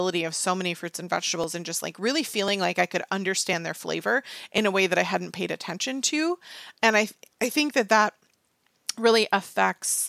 of so many fruits and vegetables and just like really feeling like I could understand their flavor in a way that I hadn't paid attention to. And I I think that that really affects